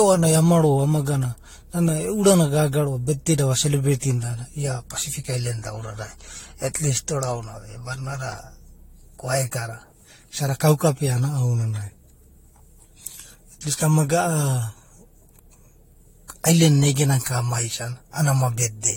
a’anana ai ama vo ama gana. nana e’u urana gaga betdei da va selebretinda a’anana ia pasifik ailen da ao dadai, at least a’anana ora saonava a’adada goaega da, isada kam ailen na egenana ka ama isa nia ana ama betdei.